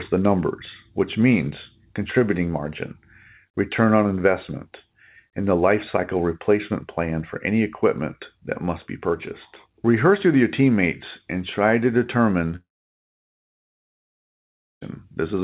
the numbers, which means contributing margin, return on investment, and the life cycle replacement plan for any equipment that must be purchased. Rehearse with your teammates and try to determine This is